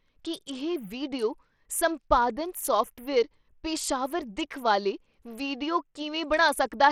ਕੀ ਇਹ ਵੀਡੀਓ ਸੰਪਾਦਨ ਸਾਫਟਵੇਅਰ ਪੇਸ਼ਾਵਰ ਦਿੱਖ ਵਾਲੇ ਵੀਡੀਓ ਕਿਵੇਂ ਬਣਾ ਸਕਦਾ